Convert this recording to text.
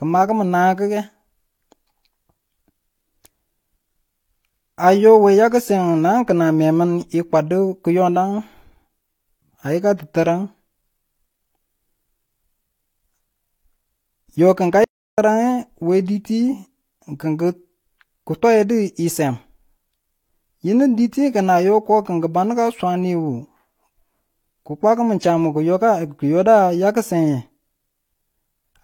kima kimin nanangkike ayo we yaki̱seng nan kima memi ki n kwadu ki yodenge a yikatu tereng yo kin kayika terengu we diti n kin ki̱ twayedu n sem yinu ditiyi kina yo ko kibadu kan swan niwu ki kwakimu chaamu ki yoda kiyoda ya kisenge